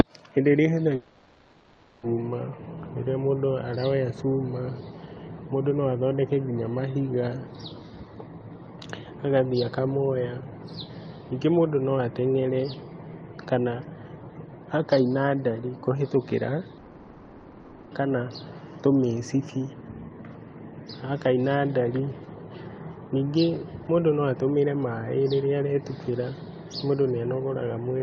Indo iria ihũthagĩrwo cuma mũndũ noathondeke nginya mahiga agathiĩ akamoya. Nyingĩ mũndũ noateng'ere akaina ndathi kũhĩtũkĩra kana tũmicibi akaina ndari, nyingĩ mũndũ noatũmĩre maĩ rĩrĩa aretubĩra mũndũ nĩ anogoraga mwĩrĩ